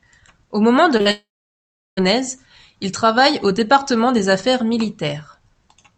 Au moment de la russo-japonaise, il travaille au département des affaires militaires.